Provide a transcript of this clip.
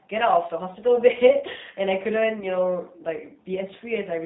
get out of the hospital bed and I couldn't you know like be as free as I really